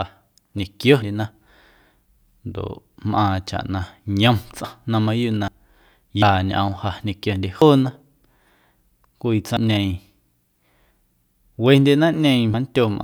ñequiondyena ndoꞌ mꞌaaⁿ chaꞌ na yom tsꞌaⁿ na mayuuꞌ na ya ñꞌoom ja ñequiondye joona cwii tsaⁿꞌñeeⁿ wendye naⁿꞌñeeⁿ mandyo